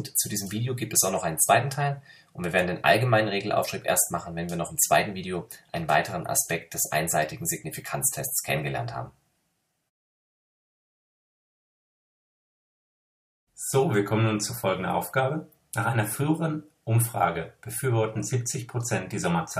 Zu diesem Video gibt es auch noch einen zweiten Teil und wir werden den allgemeinen Regelaufschritt erst machen, wenn wir noch im zweiten Video einen weiteren Aspekt des einseitigen Signifikanztests kennengelernt haben. So, wir kommen nun zur folgenden Aufgabe. Nach einer früheren Umfrage befürworten 70 Prozent die Sommerzeit.